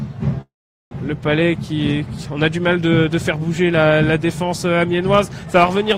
Le palais qui, On a du mal de, faire bouger la, défense euh, amiennoise Ça va revenir